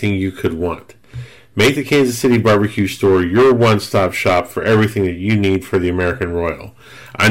you could want. Make the Kansas City Barbecue Store your one stop shop for everything that you need for the American Royal. I